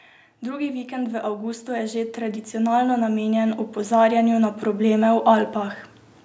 Drugi vikend v avgustu je že tradicionalno namenjen opozarjanju na probleme v Alpah.